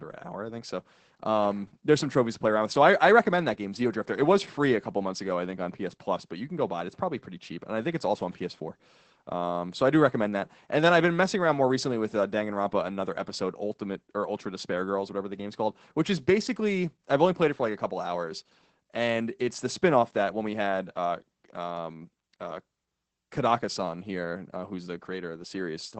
an hour, I think. So um, there's some trophies to play around with. So I, I recommend that game, Xeodrifter. It was free a couple months ago, I think, on PS Plus, but you can go buy it. It's probably pretty cheap, and I think it's also on PS4. Um, so I do recommend that. And then I've been messing around more recently with uh, Danganronpa, another episode, Ultimate or Ultra Despair Girls, whatever the game's called, which is basically I've only played it for like a couple hours, and it's the spin-off that when we had uh, um, uh, Kodaka-san here, uh, who's the creator of the series,